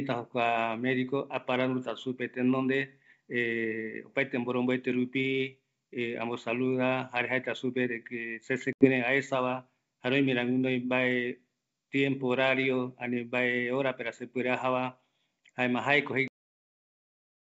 jokua mediko, aparanduta supe tenonde opaete mboromboete rupi ambosaluda jare jaeta supe de que se sekirei aesava, jare oimera guinoi jae tiempo, horario, ani mbae horapera se puere ajava jaema jaeko jeita se, ometa itiempo